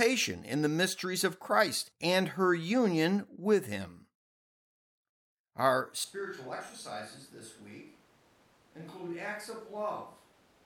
in the mysteries of Christ, and her union with Him. Our spiritual exercises this week include acts of love,